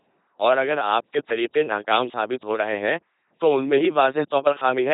اور اگر آپ کے طریقے ناکام ثابت ہو رہے ہیں تو ان میں ہی واضح طور پر خامی ہے۔